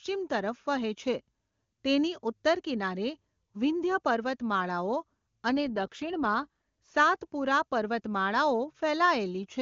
પશ્ચિમ તરફ વહે છે, તેની ઉત્તર કિનારે વિંધ્ય પર્વતમાળાઓ અને દક્ષિણમાં સાતપુરા પર્વતમાળાઓ ફેલાયેલી છે.